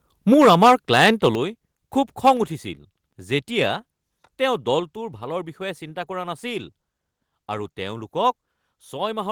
মোৰ আমাৰ ক্লায়েণ্টলৈ খুব খং উঠিছিল যেতিয়া তেওঁ দলটোৰ ভালৰ বিষয়ে চিন্তা কৰা নাছিল আৰু তেওঁলোকক ৬ মাহৰ